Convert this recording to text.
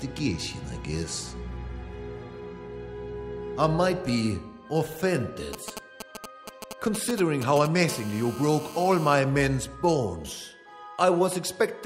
investigation, I guess. I might be offended, considering how amazingly you broke all my men's bones. I was expecting